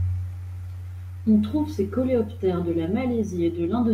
On trouve ces coléoptères de la Malaisie et de